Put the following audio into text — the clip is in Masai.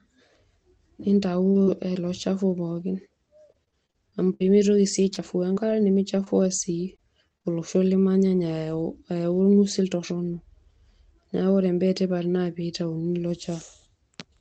nindayuyu ilo chafu pookin pee mitoki sii aichafua enkare nimitoki sii olosho limanyanya ayau olngosil torono. Neeku ore ibaa etipat naa tenitayuni ilo chafu